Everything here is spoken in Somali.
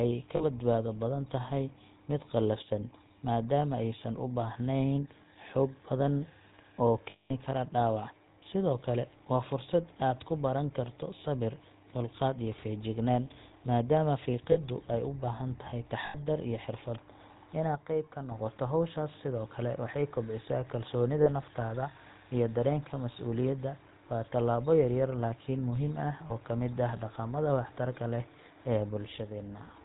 way ka badbaado badan tahay mid qalafsan, maadaama aysan u baahnayn xoog badan oo keeni kara dhaawac. Sidoo kale, waa fursad aad ku baran karto sabir, dulqaad iyo feejignaan, maadaama fiiqiddu ay u baahan tahay taxaddar iyo xirfad. Inaad qeyb ka noqoto hawshaas sidoo kale waxay kobcisaa kalsoonida naftaada iyo dareenka mas’uuliyadda. Waa tallaabo yaryar laakiin muhiim ah oo ka mid ah dhaqamada wax-tarka leh ee bulshadeena.